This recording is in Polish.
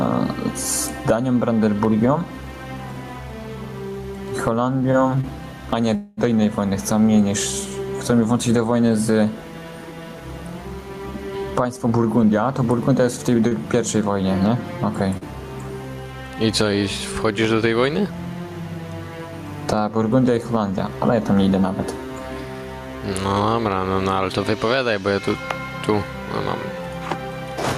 z Danią, Brandenburgią, Holandią, a nie do innej wojny, chcą mnie niż... chcą mnie włączyć do wojny z państwo Burgundia, to Burgundia jest w tej pierwszej wojnie, nie? Okej. I co, i wchodzisz do tej wojny? Ta Burgundia i Holandia, ale ja tam nie idę nawet. No dobra, no, no ale to wypowiadaj, bo ja tu, tu no, mam.